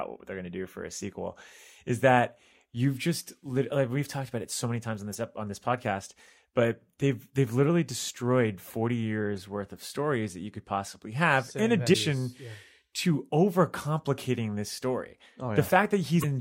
out what they're going to do for a sequel, is that you've just like we've talked about it so many times on this on this podcast, but they've they've literally destroyed 40 years worth of stories that you could possibly have. in addition. To overcomplicating this story, oh, yeah. the fact that he's in